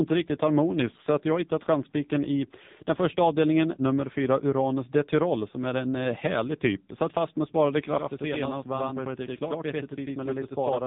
inte riktigt harmonisk. Så att jag har hittat chanspiken i den första avdelningen, nummer fyra Uranus de Tyrol, som är en eh, härlig typ. Satt fast med sparade krafter senast, vann på ett eh, klart vettigt vis med lite sparat